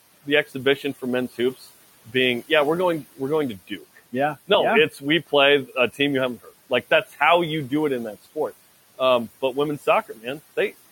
the exhibition for men's hoops being? Yeah, we're going we're going to Duke. Yeah. No, yeah. it's we play a team you haven't heard. Like that's how you do it in that sport. Um, but women's soccer, man, they